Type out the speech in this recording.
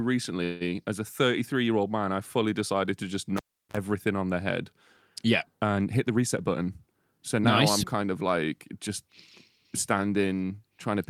recently, as a 33 year old man, I fully decided to just knock everything on the head. Yeah, and hit the reset button. So now nice. I'm kind of like just standing trying to